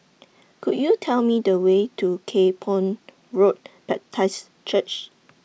Could YOU Tell Me The Way to Kay Poh Road Baptist Church